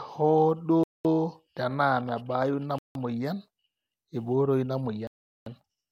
hoo duo tenaa mebaayu ina mweyian, eibooroyu ina mweyian